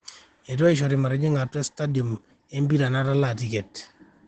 eitu aishori matijinga atua e stadium e mpira natalaa ticket